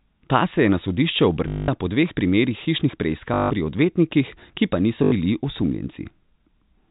Ta se je na sodišče obrnila po dveh primerih hišnih preiskav pri odvetnikih, ki pa niso bili osumljenci.